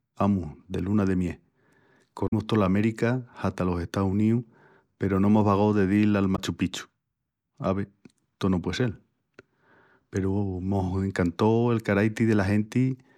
amus, de luna de miel. Corrimus tola América hata los Estaus Uníus peru no mos vagó de dil al Machu Picchu. Ave, tó no puei sel. Peru mos encantó el caraiti dela genti,